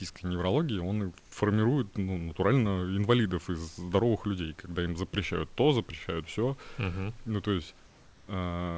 российской неврологии, он формирует ну, натурально инвалидов из здоровых людей, когда им запрещают то, запрещают все. Угу. Ну, то есть